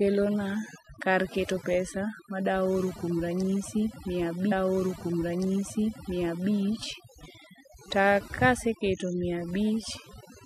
ketona kar oro pesa kuom ranyisi mia abich ,to kaseketo mia abich